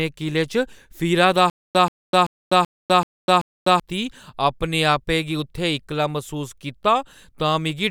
किले च फिरा दा रातीं अपने-आपै गी उत्थै इक्कला मसूस कीता तां मिगी